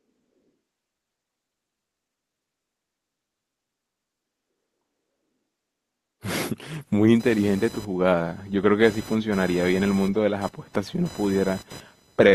Muy inteligente tu jugada. Yo creo que así funcionaría bien el mundo de las apuestas si uno pudiera